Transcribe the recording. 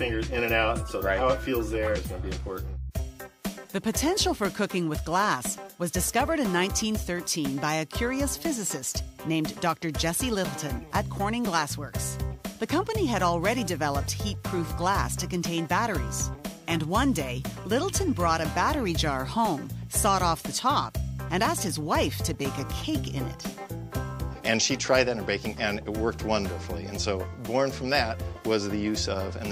fingers in and out. So right. how it feels there is going to be important. The potential for cooking with glass was discovered in 1913 by a curious physicist named Dr. Jesse Littleton at Corning Glassworks. The company had already developed heat proof glass to contain batteries. And one day, Littleton brought a battery jar home, sawed off the top, and asked his wife to bake a cake in it. And she tried that in baking, and it worked wonderfully. And so, born from that was the use of and